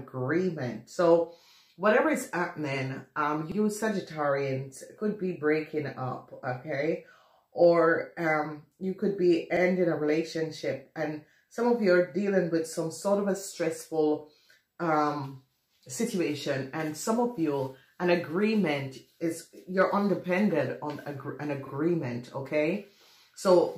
agreement. So whatever is happening, um, you Sagittarians could be breaking up, okay? Or um, you could be ending a relationship and some of you are dealing with some sort of a stressful um, situation and some of you, an agreement is, you're undependent on agr an agreement, okay? So